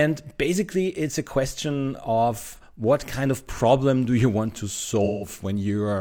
and basically it's a question of what kind of problem do you want to solve when you are